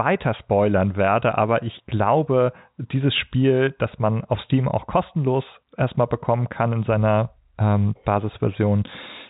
weiter spoilern werde, aber ich glaube, dieses Spiel, das man auf Steam auch kostenlos erstmal bekommen kann in seiner ähm, Basisversion,